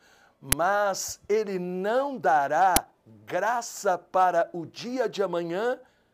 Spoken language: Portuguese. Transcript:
mas Ele não dará graça para o dia de amanhã